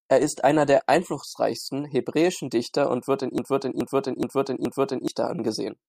Er ist einer der einflussreichsten hebräischen Dichter und wird in angesehen.